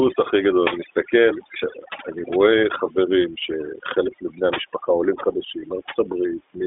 הכי גדול. אני מסתכל, כשאני רואה חברים שחלק מבני המשפחה עולים חדשים, מארצות הברית,